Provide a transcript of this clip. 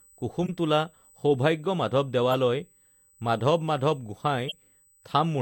কুসুমটোলা সৌভাগ্য মাধৱ দেয়ালয় মাধৱমাধৱ গোসাঁই